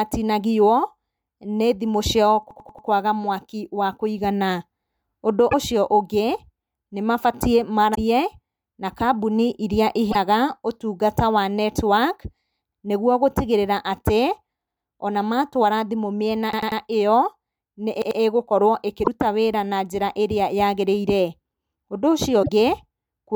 matinagio nĩ thimũ ciao kũaga mwaki wa kũigana. Ũndũ ũcio ũngĩ, nĩ mabatiĩ maaranĩrie na kambuni iria iheanaga ũtungata wa intaneti nĩguo gũtigĩrĩra atĩ o na maatwara thimũ mĩena ĩyo, nĩ ĩgũkorwo ĩkĩruta wĩra na njĩra ĩrĩa yaagĩrĩire. Ũndũ ũcio ũngĩ,